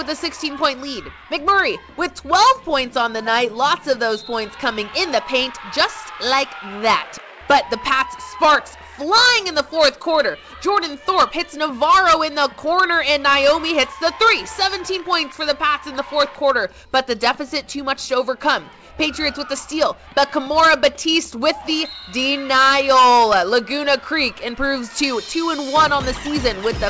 with a 16 point lead. McMurray with 12 points on the night. Lots of those points coming in the paint just like that. But the Pats sparks flying in the fourth quarter. Jordan Thorpe hits Navarro in the corner, and Naomi hits the three. 17 points for the Pats in the fourth quarter, but the deficit too much to overcome. Patriots with the steal, but Kamora Batiste with the denial. Laguna Creek improves to 2 and 1 on the season with the